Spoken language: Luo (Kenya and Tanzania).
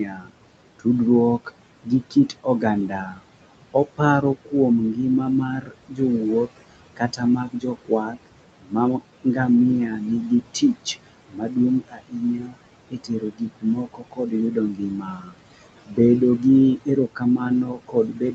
Tudruok gi kit oganda. Oparo kuom ngima mar jo wuoth, kata mag jokwath, ma ngamia nigi tich maduong' ahinya e tero gik moko kod yudo ngima. Bedo gi erokamano kod bedo